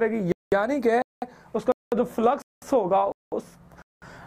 गुजरेगी यानी कि उसका जो फ्लक्स होगा उस